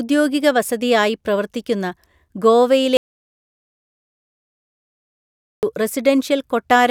ഔദ്യോഗിക വസതിയായി പ്രവർത്തിക്കുന്ന ഗോവയിലെ റെസിഡൻഷ്യൽ കൊട്ടാരവും